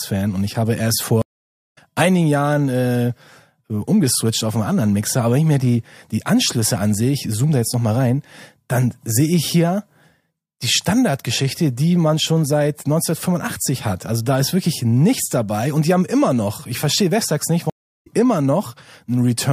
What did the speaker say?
Westax-Fan und ich habe erst vor einigen Jahren äh, äh, umgeswitcht auf einen anderen Mixer, aber wenn ich mir die, die Anschlüsse ansehe, ich zoome da jetzt nochmal rein, dann sehe ich hier die Standardgeschichte, die man schon seit 1985 hat. Also da ist wirklich nichts dabei und die haben immer noch, ich verstehe Westax nicht, warum immer noch einen Return